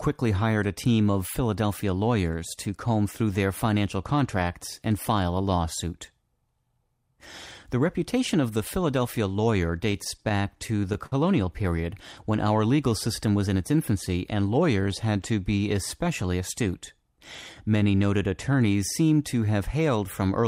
quickly hired a team of Philadelphia lawyers to comb through their financial contracts and file a lawsuit. The reputation of the Philadelphia lawyer dates back to the colonial period, when our legal system was in its infancy and lawyers had to be especially astute. Many noted attorneys seem to have hailed from early